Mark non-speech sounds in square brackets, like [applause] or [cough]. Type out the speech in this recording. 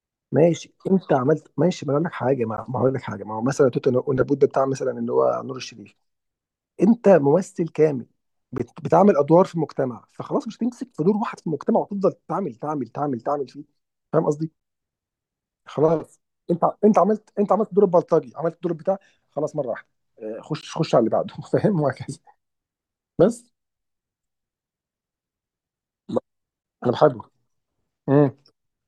ماشي انت عملت ماشي ما أنا اقول لك حاجه ما ما هقول لك حاجه ما هو مثلا توت والنبوت ده بتاع مثلا اللي هو نور الشريف انت ممثل كامل بت... بتعمل ادوار في المجتمع فخلاص مش هتمسك في دور واحد في المجتمع وتفضل تعمل تعمل تعمل تعمل فيه فاهم قصدي خلاص انت انت عملت انت عملت دور البلطجي عملت دور بتاع خلاص مره واحده آه، خش خش على اللي بعده [laughs] فاهم وهكذا بس انا بحبه امم